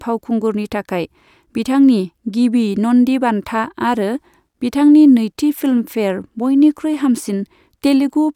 फावखुंगुरनि थाखाय बिथांनि गिबि नन्दि बान्था आरो बिथांनि नैथि फिल्मफेयार बयनिख्रुइ हामसिन तेलुगु